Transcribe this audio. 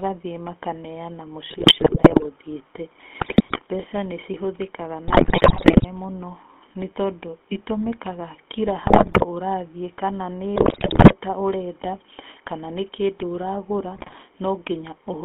magathiĩ makaneana mũciĩ ũcio megũthiĩte. Mbeca nĩcihũthĩaga na njĩra nene mũno nĩtondũ itũmĩkaga kira handũ ũrathiĩ kana nĩ ũtungata ũrenda kana nĩ kĩndũ ũragũra, no nginya